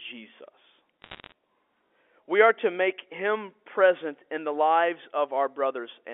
Jesus. We are to make him present in the lives of our brothers